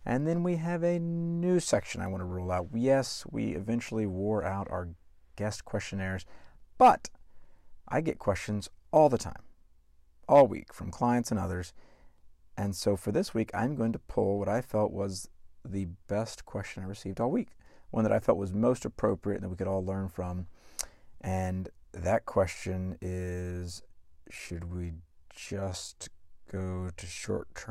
And then we have a new section I want to rule out. Yes, we eventually wore out our guest questionnaires, but I get questions all the time, all week from clients and others. And so for this week, I'm going to pull what I felt was the best question I received all week, one that I felt was most appropriate and that we could all learn from. And that question is should we just go to short